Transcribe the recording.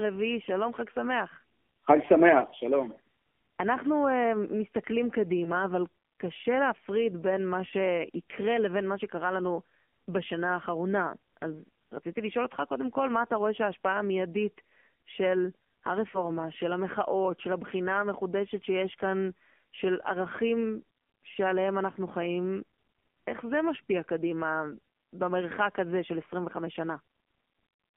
הרביעי, שלום, חג שמח. חג שמח, שלום. אנחנו uh, מסתכלים קדימה, אבל קשה להפריד בין מה שיקרה לבין מה שקרה לנו בשנה האחרונה. אז רציתי לשאול אותך קודם כל, מה אתה רואה שההשפעה המיידית של הרפורמה, של המחאות, של הבחינה המחודשת שיש כאן, של ערכים שעליהם אנחנו חיים, איך זה משפיע קדימה במרחק הזה של 25 שנה?